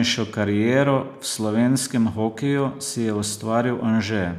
kariero v slovenskem hokeju si je ustvaril Anže.